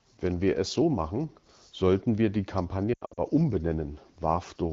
Wenn wir es so machen, sollten wir die Kampagne aber umbenennen, warf